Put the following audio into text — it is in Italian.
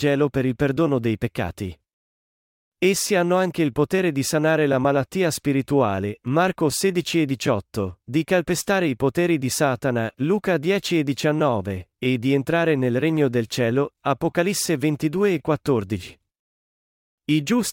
Vangelo per il perdono dei peccati. Essi hanno anche il potere di sanare la malattia spirituale, Marco 16 e 18, di calpestare i poteri di Satana, Luca 10 e 19, e di entrare nel regno del cielo, Apocalisse 22 e 14. I giusti